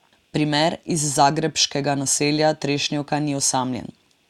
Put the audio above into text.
Primer iz zagrebškega naselja Trešnjevka ni osamljen.